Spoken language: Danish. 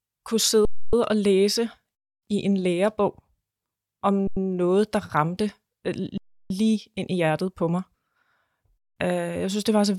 kunne sidde og læse i en lærebog om noget, der ramte øh, lige ind i hjertet på mig. Jeg synes, det var så